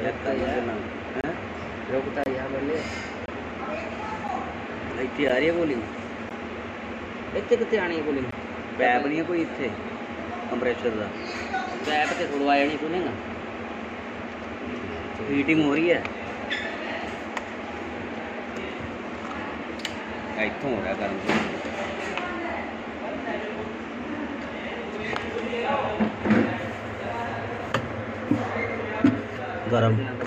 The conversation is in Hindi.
लगता है रुकता यार बल्ले इतनी आ रही है बोलिंग इतने कितने आने की बोलिंग नहीं है कोई इतने ਇੱਥੇ का ਦਾ तो ਤੇ ਛੁੜਵਾਇਆ ਨਹੀਂ ਸੁਨੇਗਾ हीटिंग हो रही है इतों हो रहा है गर्म गरम